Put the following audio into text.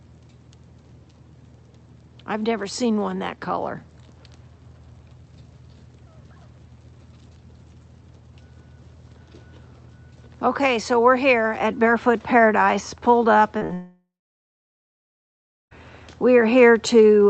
I've never seen one that color. Okay, so we're here at Bearfoot Paradise, pulled up, and We are here to